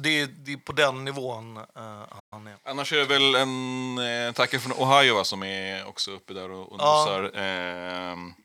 det är, det är på den nivån eh, han är. Annars är det väl en eh, tackle från Ohio va, som är också uppe där och, och Ja. nosar. Eh,